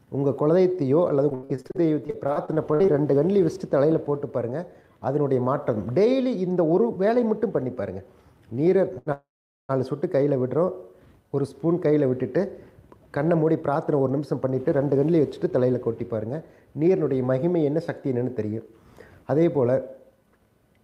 உங்கள் குலதெய்வத்தையோ அல்லது உங்களுக்கு இஷ்ட தெய்வத்தையோ பிரார்த்தனை பண்ணி ரெண்டு கண்ணிலையும் வச்சுட்டு தலையில் போட்டு பாருங்கள் அதனுடைய மாற்றம் டெய்லி இந்த ஒரு வேலை மட்டும் பண்ணி பாருங்கள் நீரை நாலு சொட்டு கையில் விடுறோம் ஒரு ஸ்பூன் கையில் விட்டுட்டு கண்ணை மூடி பிரார்த்தனை ஒரு நிமிஷம் பண்ணிவிட்டு ரெண்டு கண்ணிலையும் வச்சுட்டு தலையில் கொட்டி பாருங்கள் நீரினுடைய மகிமை என்ன சக்தி என்னன்னு தெரியும் அதே போல்